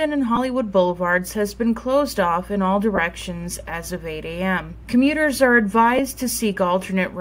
and Hollywood Boulevards has been closed off in all directions as of 8 a.m. Commuters are advised to seek alternate